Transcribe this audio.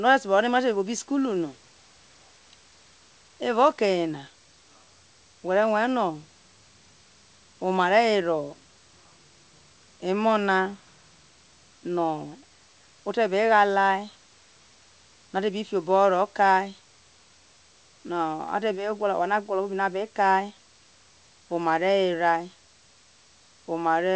whe tu be ro emo tioye kpobi school evao oke ye na whe re rue no evao oke ye na oma re were emo na no wete be ghalai no wete be fiabo ho ro kai no oware no abe gwolo kpobi no abe kai oma re were ai oma